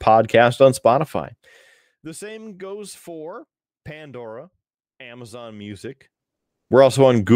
podcast on Spotify. The same goes for Pandora, Amazon Music. We're also on